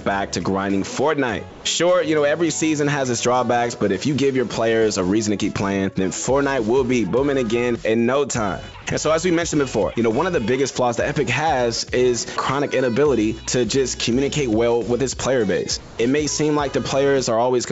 back to grinding Fortnite. Sure, you know, every season has its drawbacks, but if you give your players a reason to keep playing, then Fortnite will be booming again in no time. And so, as we mentioned before, you know, one of the biggest flaws that Epic has is chronic inability to just communicate well with its player base. It may seem like the players are always